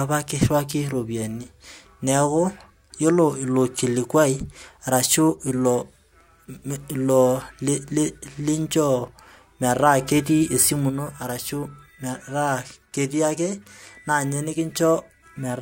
apa kiriwaki irropiyani, neeku iyiolo ilo kilikwai arashu ilo ilo linchoo metaa ketii esimun ino arashu metaa ketii ake naa nye nikincho